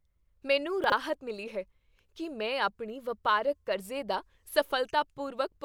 ਮੈਨੂੰ ਰਾਹਤ ਮਿਲੀ ਹੈ ਕਿ ਮੈਂ ਆਪਣੀ ਵਪਾਰਕ ਕਰਜ਼ੇ ਦਾ ਸਫ਼ਲਤਾਪੂਰਵਕ